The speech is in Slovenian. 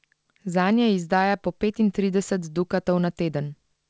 Zanje izdaja po petintrideset dukatov na teden.